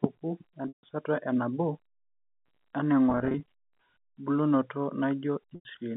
entasato enabo enaing'ori bulunoto naijio Insulin.